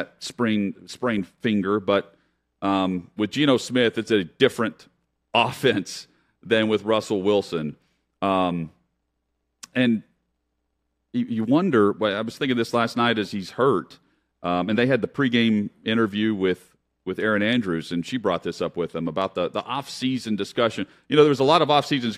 that sprain sprained finger, but um, with Geno Smith, it's a different offense than with Russell Wilson. Um, and you, wonder, well, I was thinking this last night as he's hurt. Um, and they had the pregame interview with with Erin Andrews, and she brought this up with them about the the offseason discussion. You know, there was a lot of offseason